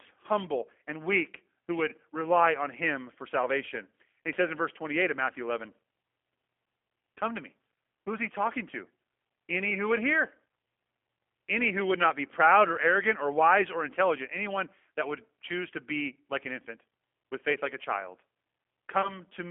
humble, and weak, who would rely on him for salvation. He says in verse 28 of Matthew 11, Come to me. Who is he talking to? Any who would hear. Any who would not be proud or arrogant or wise or intelligent. Anyone that would choose to be like an infant, with faith like a child. Come to